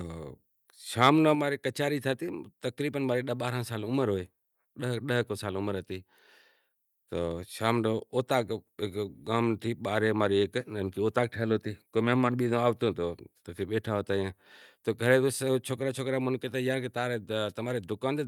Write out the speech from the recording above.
شام نی اماری کچہری تھیتی تقریبن ماں ری داہ بارنہں سال عمر ہوئے، داہ سال عمر ہتی، گھر نے باہر اماں ری اوطاق ٹھیل ہتی تو بیٹھا ہتا تو سوکراں منکیں ہوتیں